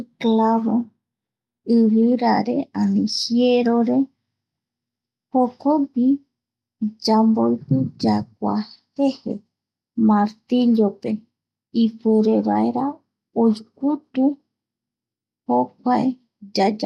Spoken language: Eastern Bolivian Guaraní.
clavo. Ivirare ani jierore jokogui yamboipi yakua jeje martillo pe ipuerevaera oikutu jokuae yayapo